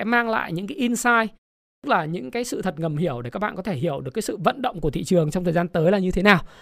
mang lại những cái insight tức là những cái sự thật ngầm hiểu để các bạn có thể hiểu được cái sự vận động của thị trường trong thời gian tới là như thế nào.